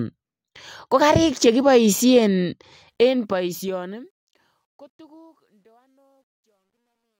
kokarik chekiboishen en boisioni kotuguk ndoanok chon kinomen